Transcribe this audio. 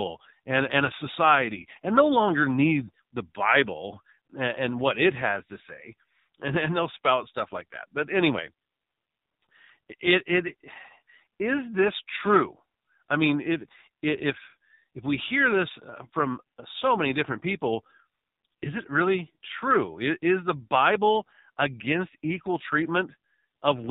and and a society and no longer need the bible and, and what it has to say and, and they'll spout stuff like that but anyway it it is this true i mean if if if we hear this uh, from uh, so many different people is it really true is the bible against equal treatment of